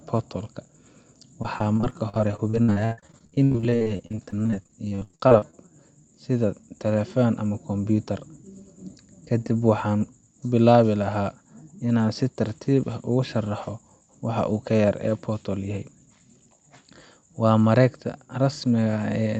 portal ka, waxaan marka hore hubinayaa inuu leeyahay internet iyo qalab sida taleefan ama kombiyuutar. Kadib waxaan ku bilaabi lahaa inaan si tartiib ah ugu sharaxo waxa uu KRA portal yahay waa mareegta rasmiga ah ee